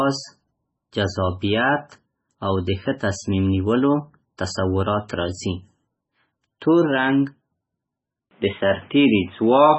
راز، جذابیت او د ښه تصمیم نيولو تصورات راځي. تور رنګ د سرتیري ځواک،